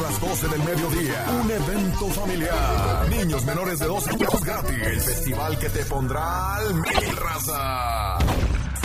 las 12 del mediodía. Un evento familiar. Niños menores de 12 años gratis. El festival que te pondrá al mil raza. 93.1